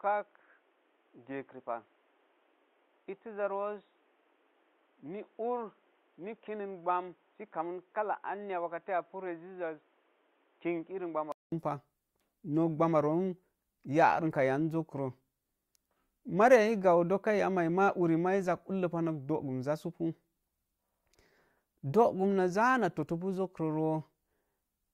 dokak ge ripa, ittisja roos ni ur ni kinin gbam sə kammin kalla anya waka te a pu lezzə az, kin irin gbanma room pah, nokgbamina room yarəmba yan zokro, mariya gau doka yam ma uri ii zak uhə pah nok daogun jasupu. doogum naja na totto pu zokro roo,